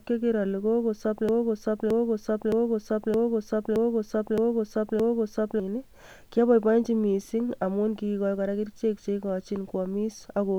kiager alekosop ii. Kiaboiboenji mising amun kigigochi kora kerichek che igochin koamis ak